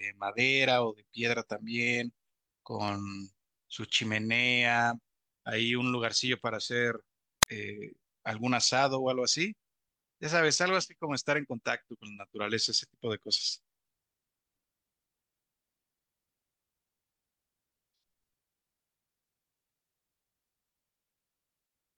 madera o de piedra también, con su chimenea, ahí un lugarcillo para hacer eh, algún asado o algo así. Ya sabes, algo así como estar en contacto con la naturaleza, ese tipo de cosas.